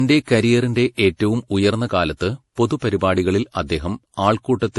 തൻ്റെ കരിയറിൻ്റെ ഏറ്റവും ഉയർന്ന കാലത്ത്, പൊതുപരിപാടികളിൽ അദ്ദേഹം ആൾക്കൂട്ടത്തിന്